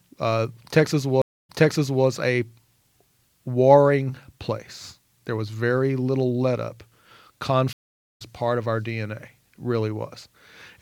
Uh, Texas was a warring place. There was very little let up. Conflict part of our DNA, really was.